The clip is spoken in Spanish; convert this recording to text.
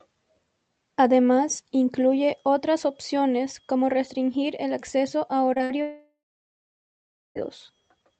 Además, incluye otras opciones como restringir el acceso a horarios preestablecidos.